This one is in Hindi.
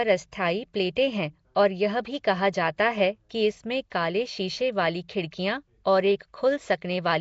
अस्थायी प्लेटें हैं और यह भी कहा जाता है कि इसमें काले शीशे वाली खिड़कियां और एक खुल सकने